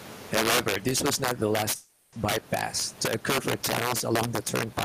However, this was not the last bypass to occur for tunnels along the turnpike.